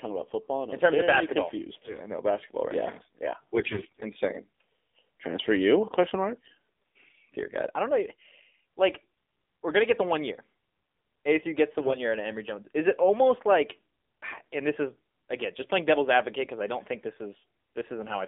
talking about football. And In terms of basketball. confused. Yeah, no basketball rankings, Yeah, yeah. which is insane. Transfer you? Question mark. Dear God, I don't know. Like, we're gonna get the one year. ASU gets the one year and Emory Jones. Is it almost like? And this is again just playing devil's advocate because I don't think this is this isn't how I